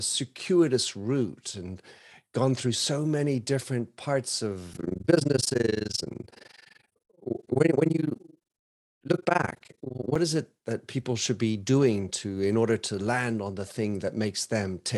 circuitous route and gone through so many different parts of businesses and when when you look back what is it that people should be doing to in order to land on the thing that makes them